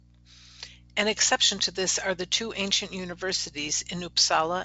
An exception to this are the two ancient universities in Uppsala